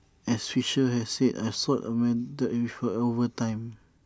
as Fisher had said I've sort of melded with her over time